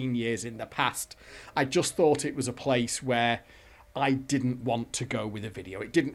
years in the past. I just thought it was a place where I didn't want to go with a video. It didn't